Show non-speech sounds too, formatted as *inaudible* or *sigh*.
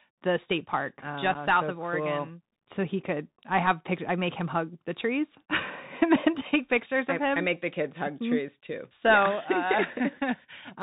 the state park oh, just ah, south so of Oregon. Cool so he could. I have picture. I make him hug the trees. *laughs* and then take pictures of I, him. I make the kids hug mm-hmm. trees too. So, yeah. uh, *laughs* *laughs*